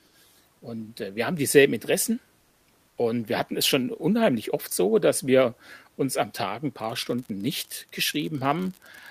Und äh, wir haben dieselben Interessen. Und wir hatten es schon unheimlich oft so, dass wir uns am Tag ein paar Stunden nicht geschrieben haben.